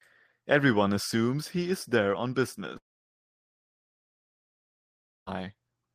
Everyone assumes he is there on business, why.